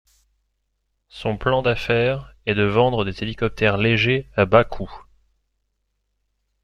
Son plan d'affaires est de vendre des hélicoptères légers à bas cout.